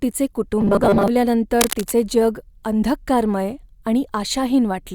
तिचे कुटुंब गमावल्यानंतर तिचे जग अंधकारमय आणि आशाहीन वाटले.